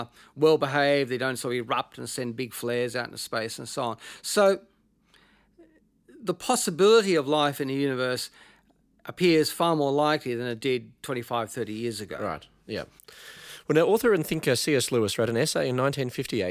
well behaved. They don't sort of erupt and send big flares out into space and so on. So the possibility of life in the universe appears far more likely than it did 25, 30 years ago. Right, yeah. Well, now, author and thinker C.S. Lewis wrote an essay in 1958,